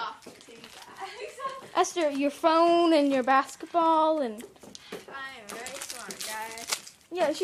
off to you guys. Esther, your phone and your basketball and... Yeah,